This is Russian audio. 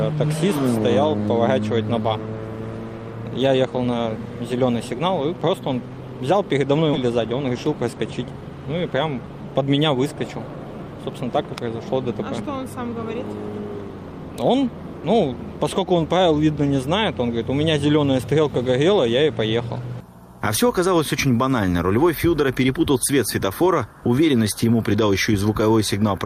э, таксист стоял поворачивать на бан. Я ехал на зеленый сигнал, и просто он взял передо мной, ему сзади, он решил проскочить. Ну и прям под меня выскочил. Собственно, так и произошло ДТП. А что он сам говорит? Он, ну, поскольку он правил, видно, не знает, он говорит, у меня зеленая стрелка горела, я и поехал. А все оказалось очень банально. Рулевой Филдера перепутал цвет светофора, уверенности ему придал еще и звуковой сигнал